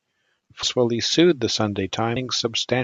successfully sued the "Sunday Times", winning "substantial"